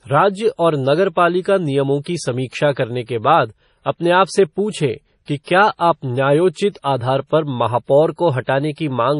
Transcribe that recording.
राज्य और नगरपालिका नियमों की समीक्षा करने के बाद, अपने आप से पूछें कि क्या आप न्यायोचित आधार पर महापौर को हटाने की माँग